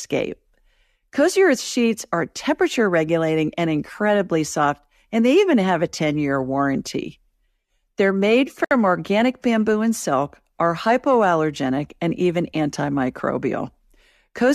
escape. Cozy sheets are temperature regulating and incredibly soft, and they even have a 10 year warranty. They're made from organic bamboo and silk, are hypoallergenic, and even antimicrobial.